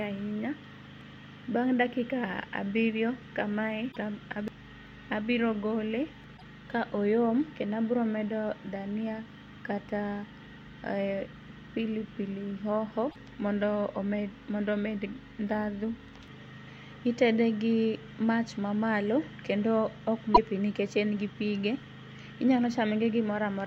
ainya. Bang' dakika abirio kamae tabirogole ka oyom kendo abromedo dania kata pilipili hoho mondo omed ndhadhu. Itede gi mach mamalo kendo okmede pii nikech engi pige. Inyalo chame gi gimoramora